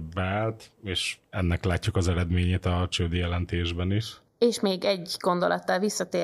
beállt, és ennek látjuk az eredményét a csődi jelentésben is. És még egy gondolattal visszatérve